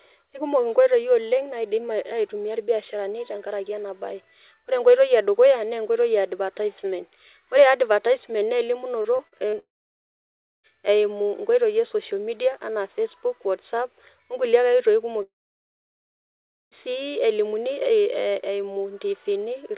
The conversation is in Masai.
Kekumok nkoitoi oleng' naidim aitumia irbiasharani tenkaraki ena baye, Ore enkoitoi e dukuya naa enkoitoi e advertisement. Ore advertisement naa elimunoto eimu nkoitoi e social media enaa facebook, whatsapp, o nkulie koitoi ake kumok sii elimuni ee ee eimu intiivini,